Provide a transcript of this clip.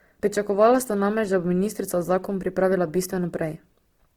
Pričakovala sta namreč, da bo ministrica zakon pripravila bistveno prej.